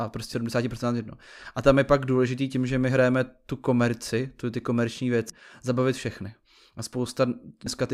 prostě 70% jedno. A tam je pak důležitý tím, že my hrajeme tu komerci, tu ty komerční věci, zabavit všechny. A spousta dneska těch